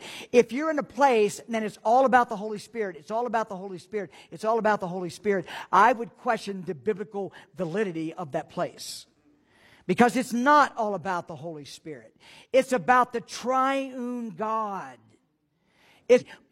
If you're in a place and then it's all about the Holy Spirit, it's all about the Holy Spirit, it's all about the Holy Spirit, I would question the biblical validity of that place. Because it's not all about the Holy Spirit, it's about the triune God. It's